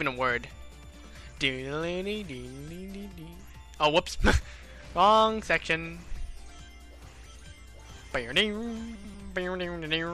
a word. Oh, whoops. Wrong section. Whoa,